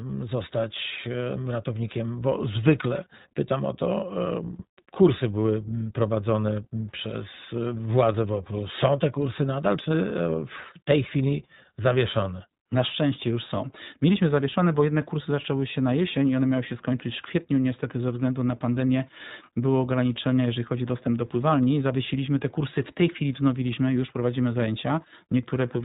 zostać ratownikiem? Bo zwykle pytam o to. Kursy były prowadzone przez e, władze WOPR-u. Są te kursy nadal, czy e, w tej chwili zawieszone? Na szczęście już są. Mieliśmy zawieszone, bo jedne kursy zaczęły się na jesień i one miały się skończyć w kwietniu. Niestety ze względu na pandemię było ograniczenia, jeżeli chodzi o dostęp do pływalni. Zawiesiliśmy te kursy, w tej chwili wznowiliśmy, już prowadzimy zajęcia. Niektóre